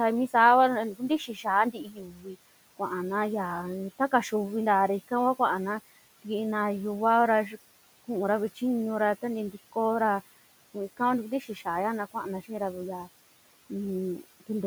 mi sava ntukuntixi xia'a ntii yuuvi kuaana ya, taa kasiuvi ntaa ika kua kuaana ntikina yiuvaora xiikura ve'e chiñu ra tantii ntikoora, ika kua ntukuntixii xia'a yana kuaana xi'ira ya un